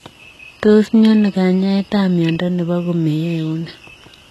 Tos mienoo kanyaet ap miondo nepoo komeiyoo euneek?